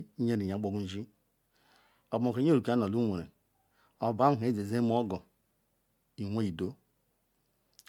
ilu nyeriya gboyu nzi. Obumako nye ruka nu otu nweren ogba he hen iyezime ogor iwenudo